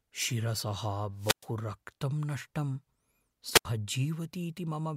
शिरसः रक्तं नष्टम् । जीवति इति मम